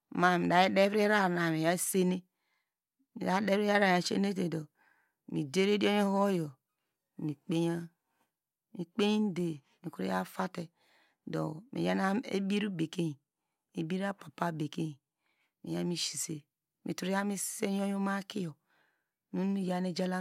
ma mi da devri erarana meya sisena, mi yaw devri ararayo miya siyenete do mider idiom ihoho yor mi kpeya, mi kpey de miyatate do miyante ebir bekeriebir apapa bekem mesise, mitroya misese yon movum akiyo nu, nu miyan ijalam